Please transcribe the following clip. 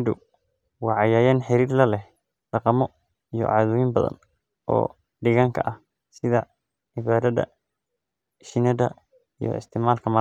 waa cayayaan xiriir la leh dhaqamo iyo caadooyin badan oo deegaanka ah sida cibaadada shinnida iyo isticmaalka